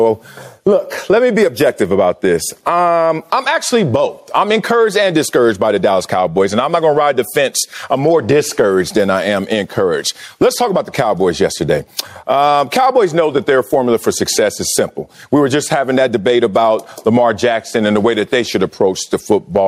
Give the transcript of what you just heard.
So Look, let me be objective about this. Um, I'm actually both. I'm encouraged and discouraged by the Dallas Cowboys, and I'm not going to ride the fence. I'm more discouraged than I am encouraged. Let's talk about the Cowboys yesterday. Um, Cowboys know that their formula for success is simple. We were just having that debate about Lamar Jackson and the way that they should approach the football